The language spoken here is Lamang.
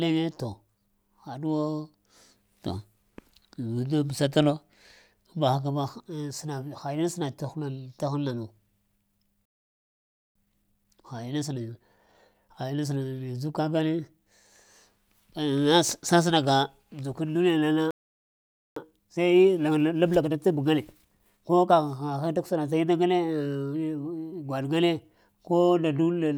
guleŋe to haɗuwo to, da pəsatalo aŋ ba haka ba səna ha inna tuh-hla-təghŋ naya ha inna sənayiwo, ha inna sənaŋ. yanzu ka gane ah sasənaka aŋ duniya nana lablaka da tə bag ŋgane ko kəgh aŋ ghaŋaghe da kusaɗata inna ŋgave gwaɗ ŋgane